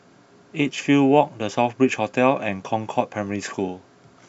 Edgefield Walk The Southbridge Hotel and Concord Primary School